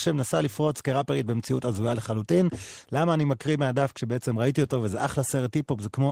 שמנסה לפרוץ כראפרית במציאות הזויה לחלוטין. למה אני מקריא מהדף כשבעצם ראיתי אותו, וזה אחלה סרט היפ-הופ, זה כמו